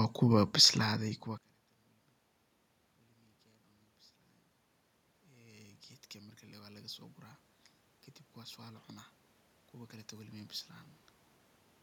wakuwa bisladhey kuwa kaletana wali may garin oo ma bislanin ee gedka marki ladahay walagasogura kadiib kuwas walucuna kuwa kale weli maybis lanin.